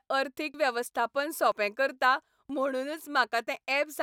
अर्थीक वेवस्थापन सोंपें करता, म्हुणूनच म्हाका तें ऍप